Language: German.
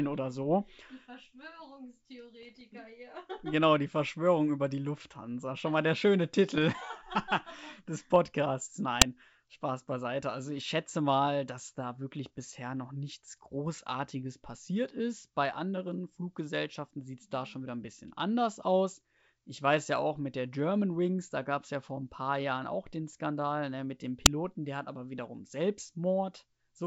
oder so. Die Verschwörungstheoretiker hier. Genau, die Verschwörung über die Lufthansa. Schon mal der schöne Titel des Podcasts. Nein, Spaß beiseite. Also ich schätze mal, dass da wirklich bisher noch nichts Großartiges passiert ist. Bei anderen Fluggesellschaften sieht es da schon wieder ein bisschen anders aus. Ich weiß ja auch mit der German Wings, da gab es ja vor ein paar Jahren auch den Skandal ne, mit dem Piloten, der hat aber wiederum Selbstmord so